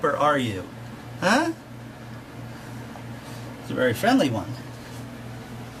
are you? Huh? It's a very friendly one.